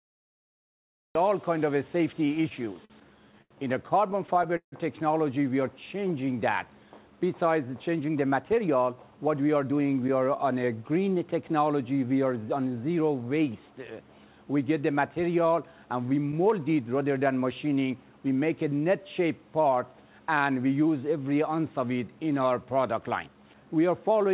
all kind of uh, safety issues. In the carbon fiber technology, we are changing that. Besides changing the material, what we are doing, we are on a green technology, we are on zero waste. Uh, we get the material and we mold it rather than machining. We make a net shaped part and we use every ounce of it in our product line. We are following